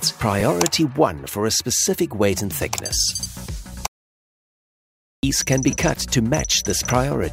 priority 1 for a specific weight and thickness. piece can be cut to match this priority